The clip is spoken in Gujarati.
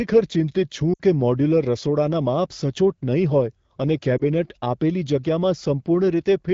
ચિંતિત છું કે મોડ્યુલર રસોડાના માપ સચોટ નહીં હોય અને કેબિનેટ આપેલી જગ્યામાં સંપૂર્ણ રીતે